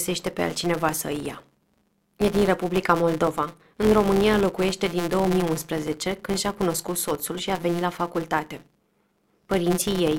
găsește pe altcineva să îi ia. E din Republica Moldova. În România locuiește din 2011, când și-a cunoscut soțul și a venit la facultate. Părinții ei